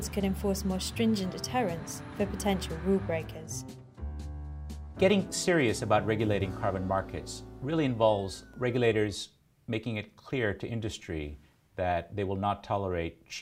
could enforce more stringent deterrents for potential rule breakers. Getting serious about regulating carbon markets really involves regulators making it clear to industry that they will not tolerate